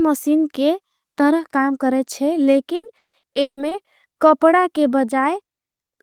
मशीन के। तरह काम करेचे लेकिन एहमें कपड़ा के बजाए